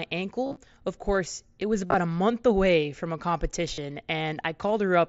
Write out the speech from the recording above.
ankle, of course, it was about a month away from a competition. And I called her up